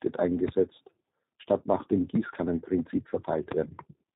eingesetzt statt nach dem Gießkannen-Prinzip verteilt werden.